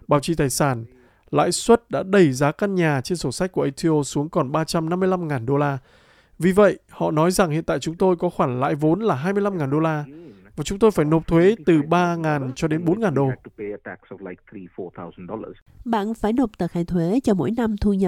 bảo trì tài sản, lãi suất đã đẩy giá căn nhà trên sổ sách của ATO xuống còn 355.000 đô la. Vì vậy, họ nói rằng hiện tại chúng tôi có khoản lãi vốn là 25.000 đô la và chúng tôi phải nộp thuế từ 3.000 cho đến 4.000 đô. Bạn phải nộp tờ khai thuế cho mỗi năm thu nhập